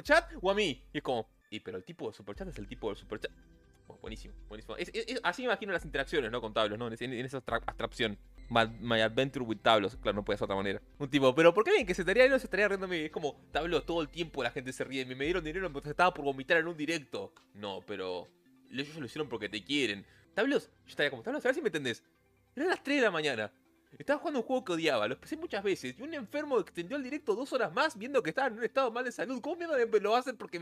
superchat o a mí? Y es como, y pero el tipo del superchat es el tipo del superchat. Buenísimo, buenísimo. así me imagino las interacciones, ¿no? Con tablos, ¿no? En, esa abstracción. My, Adventure with Tablos. Claro, no puede ser de otra manera. Un tipo, pero ¿por qué alguien que se estaría, no se estaría riendo Es como, Tablos, todo el tiempo la gente se ríe. Me, me dieron dinero estaba por vomitar en un directo. No, pero ellos lo hicieron porque te quieren. Tablos, yo estaría como, Tablos, a ver si me entendés. Eran las 3 de la mañana. Estaba jugando un juego que odiaba, lo empecé muchas veces. Y un enfermo extendió el directo dos horas más viendo que estaba en un estado mal de salud. ¿Cómo me lo hacen porque